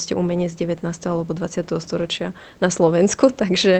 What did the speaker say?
umenie z 19. alebo 20. storočia na Slovensku, takže